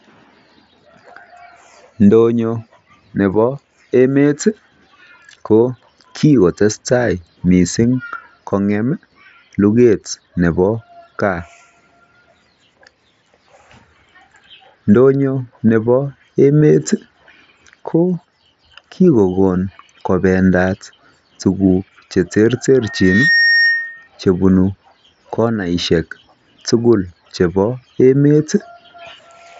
Ndonyon ne bo emet ko kikotestai kong'em luget ne bo gaa. Ndonyon ne bo emet ko kikokon kobendat tuguk cheterterchin chebunu konaishek tugul chebo emet